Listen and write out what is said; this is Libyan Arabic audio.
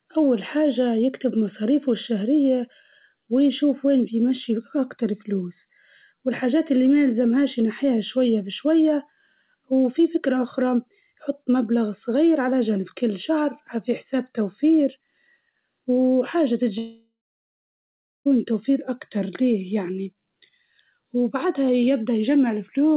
أول حاجة يكتب فلوسه الشهرية وين جاعدة تمشي أكتر شيء، والحاجة اللي مش مهمة ينحيها شوية شوية، ويحط مبلغ صغير على جنب كل شهر في حساب التوفير متاعه عشان تتجمع